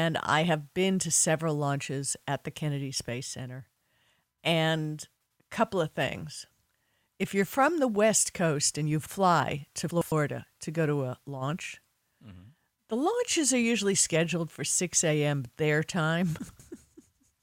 and I have been to several launches at the Kennedy Space Center. And a couple of things. If you're from the West Coast and you fly to Florida to go to a launch, the launches are usually scheduled for 6 a.m. their time.